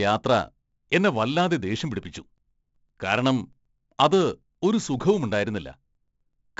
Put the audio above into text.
യാത്ര എന്നെ വല്ലാതെ ദേഷ്യം പിടിപ്പിച്ചു , കാരണം അത് ഒരു സുഖമുണ്ടായിരുന്നില്ല,